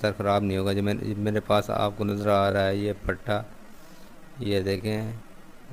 ख़राब नहीं होगा जो मैंने मेरे पास आपको नज़र आ रहा है ये पट्टा ये देखें